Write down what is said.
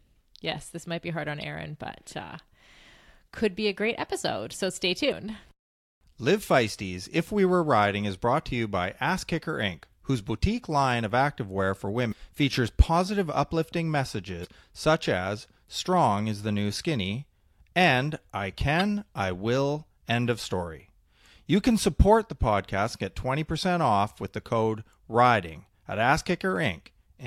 Yes. This might be hard on Aaron, but uh, could be a great episode. So, stay tuned. Live Feisties, If We Were Riding is brought to you by Ass Kicker Inc., whose boutique line of activewear for women features positive, uplifting messages such as Strong is the New Skinny and I Can, I Will, End of Story. You can support the podcast, get 20% off with the code RIDING at Ass Kicker Inc.,